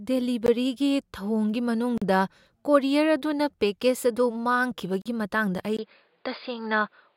delivery ꯊꯧꯑꯣꯡꯒꯤ ꯃꯅꯨꯡꯗ courier ꯑꯗꯨꯅ ꯄꯦꯀꯦꯖ ꯑꯗꯨ ꯃꯥꯡꯈꯤꯕꯒꯤ ꯃꯇꯥꯡꯗ ꯑꯩ ꯇꯁꯦꯡꯕ